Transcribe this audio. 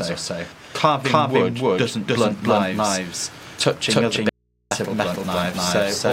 or so. Carving wood doesn't blunt knives touching other bits metal blunt knives so